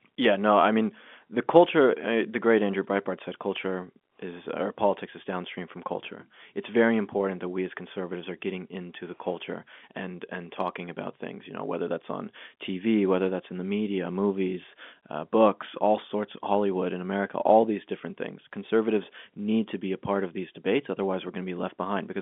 Yeah, no, I mean, the culture, uh, the great Andrew Breitbart said culture is politics is downstream from culture. It's very important that we as conservatives are getting into the culture and and talking about things. You know, whether that's on TV, whether that's in the media, movies, uh, books, all sorts, Hollywood in America, all these different things. Conservatives need to be a part of these debates. Otherwise, we're going to be left behind because